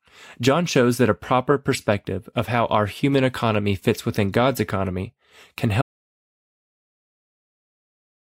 John shows that a proper perspective of how our human economy fits within God's economy can help